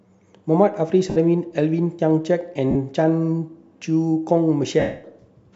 Mohammad Arif Suhaimi Alvin Tan Cheong Kheng and Chan Chew Koon Michael